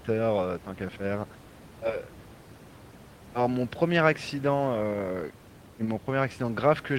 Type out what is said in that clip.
euh, tant qu'à faire. Euh, alors, mon premier accident, euh, c'est mon premier accident grave que